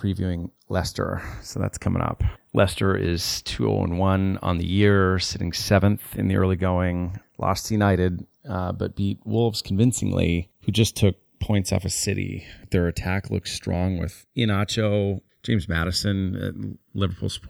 previewing Leicester. So that's coming up. Leicester is 2 0 1 on the year, sitting seventh in the early going. Lost to United, uh, but beat Wolves convincingly, who just took points off a of City. Their attack looks strong with Iheanacho. James Maddison, uh, Liverpool